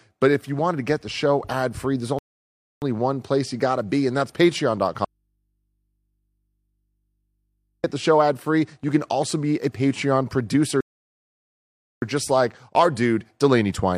But if you wanted to get the show ad free, there's only one place you got to be, and that's patreon.com get the show ad free. You can also be a Patreon producer, just like our dude, Delaney Twining.